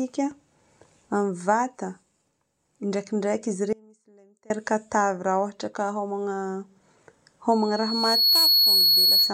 tsika, amin'ny vata. Ndraikindraiky izy iregny miteraka tavy raha ôhatra ka homa- homagna raha matavy fôgna dia lasa